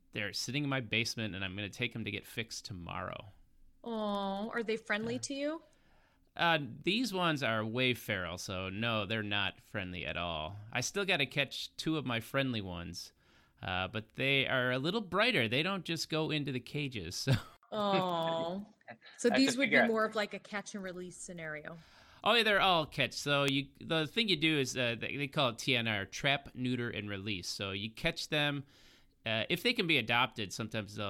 they're sitting in my basement and I'm going to take them to get fixed tomorrow. Oh, are they friendly to you? Uh, these ones are way feral, so no, they're not friendly at all. I still got to catch two of my friendly ones, uh, but they are a little brighter. They don't just go into the cages, so Oh, so these would be out. more of like a catch and release scenario. Oh, yeah, they're all catch. So you, the thing you do is uh, they call it TNR, trap, neuter, and release. So you catch them. Uh, if they can be adopted, sometimes they'll